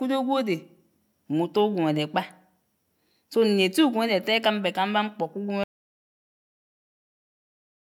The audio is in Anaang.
íkudò ágwodé mmutó uwém ádé ákpá, so ñyié étíuwém ádé átáá ékámbá ékámbá mkpó k'uwém